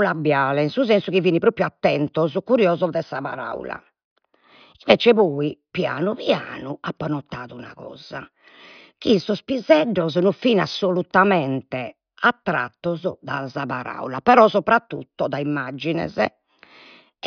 labiale, in su sensu chi fin propriu attentos, curiosos de sa paraula. Invece poi pianu pianu apo notadu una cosa, chi sos piseddos non fin assolutamente attrattos dai sa paraula, però sopratutto dai immaggines